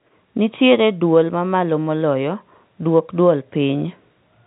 Nitiere dwol mamalo moloyo duok dwol piny